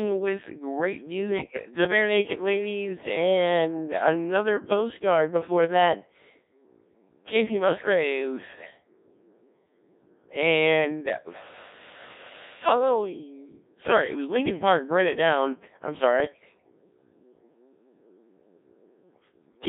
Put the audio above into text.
with great music, The Barenaked Ladies, and another postcard before that, Kacey Musgraves. And follow. Sorry, it was Linkin Park, Burn It Down. I'm sorry.